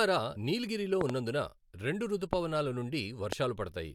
నీలగిరిలో ఉన్నందున, రెండు రుతుపవనాల నుండి వర్షాలు పడతాయి